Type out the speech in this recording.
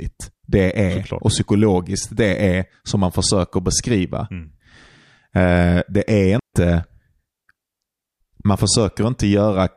det är Såklart. och psykologiskt det är som man försöker beskriva. Mm. Eh, det är inte... Man försöker inte göra